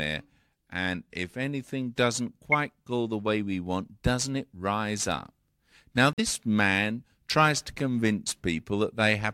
there, and if anything doesn't quite go the way we want, doesn't it rise up? Now this man tries to convince people that they